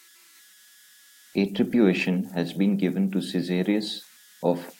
Atribuation has also been given to Caesarius of